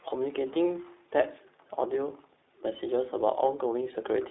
communicating text audio messages about ongoing security